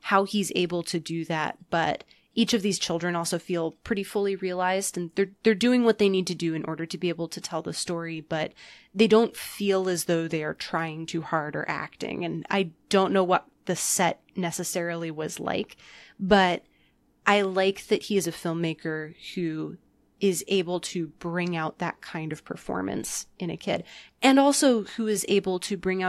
how he's able to do that, but each of these children also feel pretty fully realized and they're they're doing what they need to do in order to be able to tell the story but they don't feel as though they are trying too hard or acting and I don't know what the set necessarily was like but I like that he is a filmmaker who is able to bring out that kind of performance in a kid and also who is able to bring out